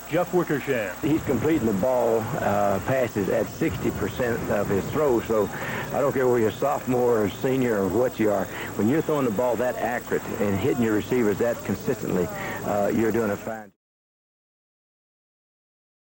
Jeff Wickersham. He's completing the ball uh, passes at 60% of his throws, so I don't care whether you're sophomore or senior or what you are, when you're throwing the ball that accurate and hitting your receivers that consistently, uh, you're doing a fine job as a quarterback. And with Hilliard